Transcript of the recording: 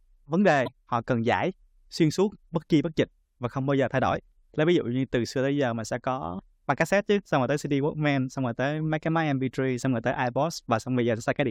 vấn đề họ cần giải xuyên suốt bất kỳ bất dịch và không bao giờ thay đổi lấy ví dụ như từ xưa tới giờ mình sẽ có bằng cassette chứ xong rồi tới CD Walkman xong rồi tới mấy cái máy MP3 xong rồi tới iPod và xong bây giờ sẽ cái điện